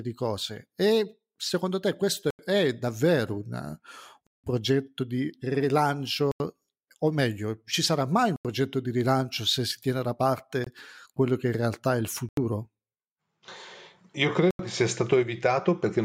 di cose. E secondo te questo è davvero una, progetto di rilancio o meglio, ci sarà mai un progetto di rilancio se si tiene da parte quello che in realtà è il futuro? Io credo che sia stato evitato perché